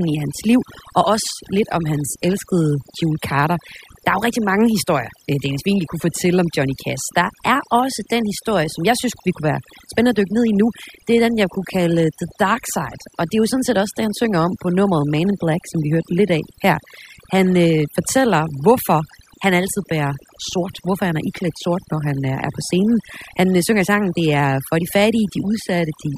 i hans liv, og også lidt om hans elskede June Carter, der er jo rigtig mange historier, øh, Dennis, vi egentlig kunne fortælle om Johnny Cash. Der er også den historie, som jeg synes, vi kunne være spændende at dykke ned i nu. Det er den, jeg kunne kalde øh, The Dark Side. Og det er jo sådan set også det, han synger om på nummeret Man in Black, som vi hørte lidt af her. Han øh, fortæller, hvorfor han altid bærer sort. Hvorfor han er iklædt sort, når han er, øh, er på scenen. Han øh, synger sangen, det er for de fattige, de udsatte, de